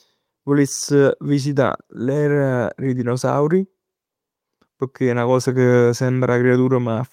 Vuless visità l'era d' 'e dinosauri pecchè è 'na cosa ca semp da creatur